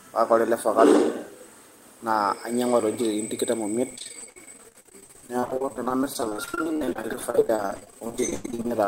kake ore ele vacado ainyiang'ua too chilingini tikitam omiet neeku tenemir salasini naa inakiti faida oonchilingini imiet